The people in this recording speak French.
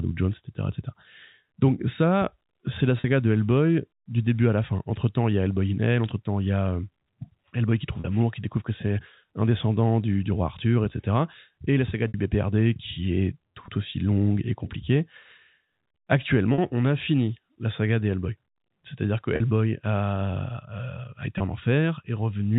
Doug Jones, etc. etc. Donc ça, c'est la saga de Hellboy du début à la fin. Entre-temps, il y a Hellboy in Hell, entre-temps, il y a euh, Hellboy qui trouve l'amour, qui découvre que c'est un descendant du, du, roi Arthur, etc. Et la saga du BPRD qui est tout aussi longue et compliquée. Actuellement, on a fini la saga des Hellboy. C'est-à-dire que Hellboy a, euh, été en enfer, est revenu,